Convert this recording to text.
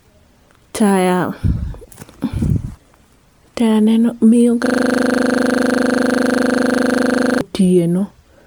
Taya ,taya miyo otieno